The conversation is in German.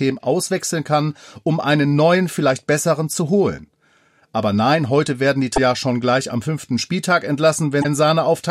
auswechseln kann, um einen neuen, vielleicht besseren zu holen. Aber nein, heute werden die ja schon gleich am fünften Spieltag entlassen, wenn keinen Sahneauftakt